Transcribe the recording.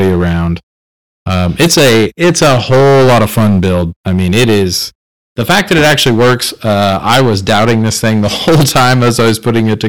around. Um, it's a it's a whole lot of fun build. I mean, it is the fact that it actually works. Uh, I was doubting this thing the whole time as I was putting it